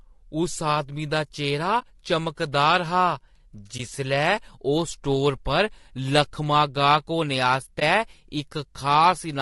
उस आदमी दा चेह्‌रा चमकदार हा जिसलै ओह् स्टोर पर लक्खमां गाह्क होने आस्तै इक खास